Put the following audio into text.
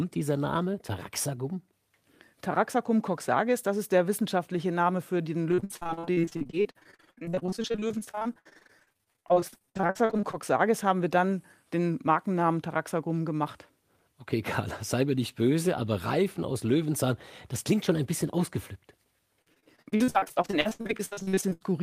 dieser Name, Taraxagum? Taraxacum coxagis, das ist der wissenschaftliche Name für den Löwenzahn, um den es hier geht, der russische Löwenzahn. Aus Taraxacum coxagis haben wir dann den Markennamen Taraxacum gemacht. Okay, Carla, sei mir nicht böse, aber Reifen aus Löwenzahn, das klingt schon ein bisschen ausgeflippt. Wie du sagst, auf den ersten Blick ist das ein bisschen skurril,